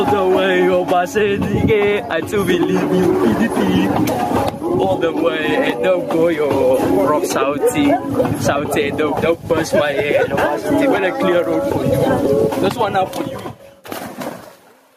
the way, Obaseki. I say K, I too believe you, PDP. All the way, and don't go your rock Saudi, Saudi, don't, don't burst my head, I We're gonna clear road for you. This one up for you.